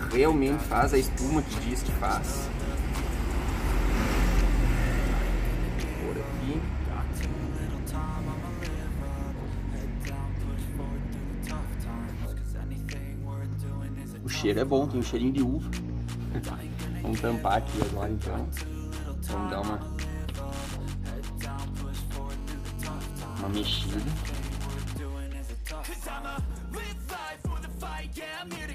realmente faz a espuma que diz que faz. Por aqui. O cheiro é bom, tem um cheirinho de uva. Vamos tampar aqui agora então. Vamos dar uma. Uma mexida. Né?